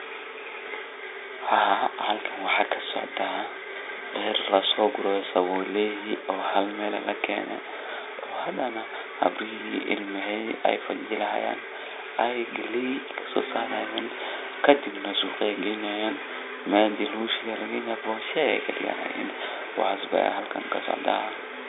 Haa halkan waxa kasocda beer lasogure sabulihi oo hal Mel ah lakeene hadana habrihi iyo ilmehedi eey fajili hayaan aay galeey kasosarayan kadibna suuqa genayan meel lugushido aya lageyna bosha aya lagadiga waxa ay halkan kasocda.